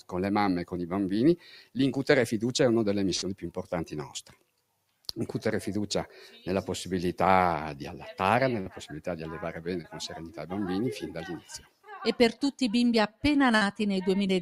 con le mamme e con i bambini, l'incutere fiducia è una delle missioni più importanti nostre incutere fiducia nella possibilità di allattare, nella possibilità di allevare bene con serenità i bambini fin dall'inizio e per tutti i bimbi appena nati nel